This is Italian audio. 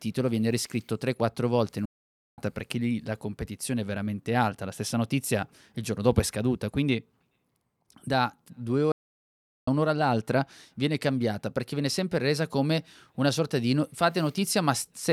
titolo viene riscritto 3-4 volte in giornata perché lì la competizione è veramente alta, la stessa notizia il giorno dopo è scaduta, quindi da due ore un'ora all'altra viene cambiata perché viene sempre resa come una sorta di no- fate notizia ma se-